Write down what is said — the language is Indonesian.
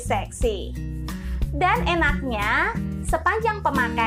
seksi. Dan enaknya, sepanjang